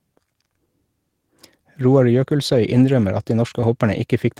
Roar Ljøkelsøy innrømmer at de norske hopperne ikke fikk